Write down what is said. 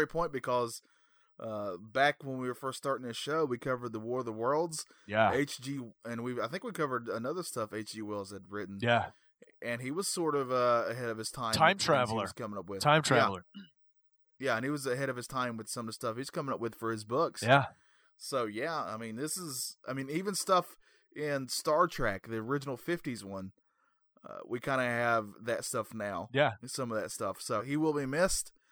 point because uh, back when we were first starting this show, we covered the War of the Worlds. Yeah, HG, and we I think we covered another stuff HG Wells had written. Yeah, and he was sort of uh, ahead of his time. Time traveler coming up with time traveler. Yeah. yeah, and he was ahead of his time with some of the stuff he's coming up with for his books. Yeah. So yeah, I mean, this is I mean, even stuff in Star Trek, the original '50s one, uh, we kind of have that stuff now. Yeah, some of that stuff. So he will be missed,